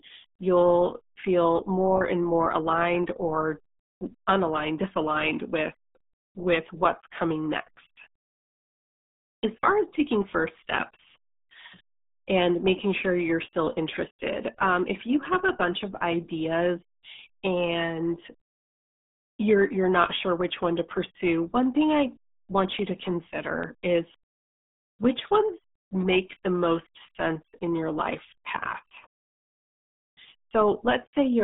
you'll feel more and more aligned or mm, unaligned, disaligned with with what's coming next as far as taking first steps and making sure you're still interested, um, if you have a bunch of ideas and you're you're not sure which one to pursue, one thing I want you to consider is which ones make the most sense in your life path. So let's say you're